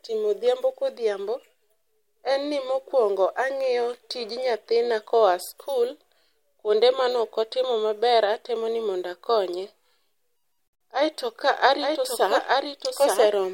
timo odhiambo kodhiambo en ni mokwongo ang'iyo tij nyathina koa skul kuonde manokotimo maber atemo ni mondo akonye. Kae to arito saa koseromo